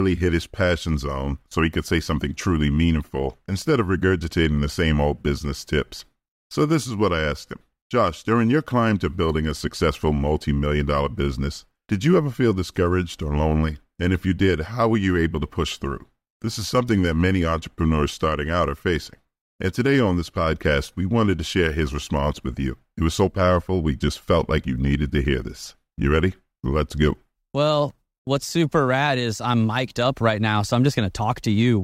hit his passion zone so he could say something truly meaningful instead of regurgitating the same old business tips. So this is what I asked him Josh, during your climb to building a successful multi million dollar business, did you ever feel discouraged or lonely? And if you did, how were you able to push through? This is something that many entrepreneurs starting out are facing. And today on this podcast, we wanted to share his response with you. It was so powerful, we just felt like you needed to hear this. You ready? Let's go. Well, What's super rad is I'm mic'd up right now, so I'm just going to talk to you